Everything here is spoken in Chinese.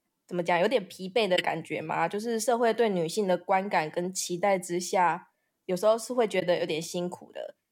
怎么讲有点疲惫的感觉嘛。就是社会对女性的观感跟期待之下，有时候是会觉得有点辛苦的。